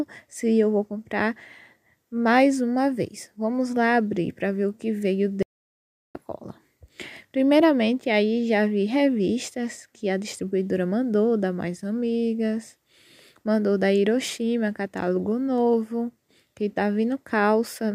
se eu vou comprar mais uma vez. Vamos lá abrir para ver o que veio dentro sacola. Primeiramente, aí já vi revistas que a distribuidora mandou da Mais Amigas, mandou da Hiroshima, catálogo novo que tá vindo calça,